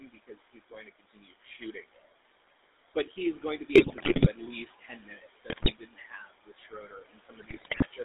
because he's going to continue shooting it. But he is going to be able to give you at least 10 minutes that we didn't have with Schroeder in some of these matchups